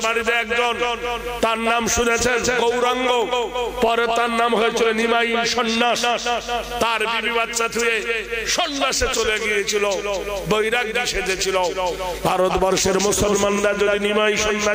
বাড়িতে একজন তার নাম শুনেছেন গৌরাঙ্গ পরে তার নাম হয়েছিল নিমাই সন্ন্যাস তার বিবি বাচ্চা থুয়ে সন্ন্যাসে চলে গিয়েছিল বৈরাগ্য সেজেছিল ভারতবর্ষের মুসলমানরা যদি নিমাই সন্ন্যাসী